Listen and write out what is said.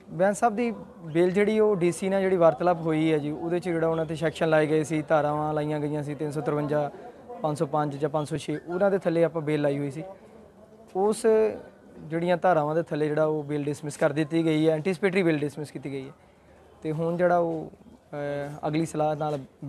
ਬੈਂਸ ਸਾਹਿਬ ਦੀ ਬੇਲ ਜਿਹੜੀ ਉਹ ਡੀਸੀ ਨਾਲ ਜਿਹੜੀ ਵਾਰਤਲਾਪ ਹੋਈ ਹੈ ਜੀ ਉਹਦੇ ਚ ਜਿਹੜਾ ਉਹਨਾਂ ਤੇ ਸੈਕਸ਼ਨ ਲਾਏ ਗਏ ਸੀ ਧਾਰਾਵਾਂ ਲਾਈਆਂ ਗਈਆਂ ਸੀ 353 505 ਜਾਂ 506 ਉਹਨਾਂ ਦੇ ਥੱਲੇ ਆਪਾਂ ਬੇਲ ਲਾਈ ਹੋਈ ਸੀ ਉਸ ਜਿਹੜੀਆਂ ਧਾਰਾਵਾਂ ਦੇ ਥੱਲੇ ਜਿਹੜਾ ਉਹ ਬੇਲ ਡਿਸਮਿਸ ਕਰ ਦਿੱਤੀ ਗਈ ਹੈ ਐਂਟੀਸਪੇਟਰੀ ਬੇਲ ਡਿਸਮਿਸ ਕੀਤੀ ਗਈ ਹੈ ਤੇ ਹੁਣ ਜਿਹੜਾ ਉਹ ਅਗਲੀ ਸਲਾਹ ਨਾਲ